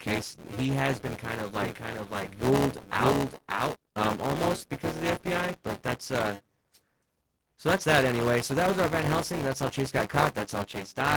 case. He has been kind of like ruled out um, almost because of the FBI, but that's uh so that's that anyway. So that was our Van Helsing. That's how Chase got caught. That's how Chase died.